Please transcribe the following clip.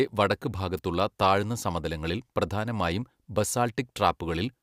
വടക്കുഭാഗത്തുള്ള താഴ്ന്ന സമതലങ്ങളിൽ, പ്രധാനമായും ബസാൾട്ടിക് ട്രാപ്പുകളിൽ